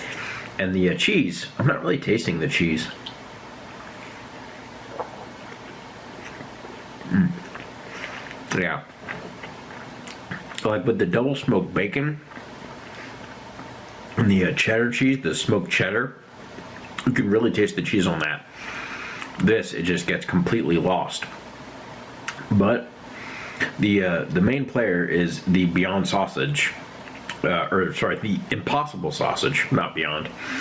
And the uh, cheese, I'm not really tasting the cheese. Mm. Yeah. Like with the double smoked bacon and the uh, cheddar cheese, the smoked cheddar, you can really taste the cheese on that. This, it just gets completely lost. But the uh, the main player is the Beyond Sausage, uh, or sorry, the Impossible Sausage, not Beyond.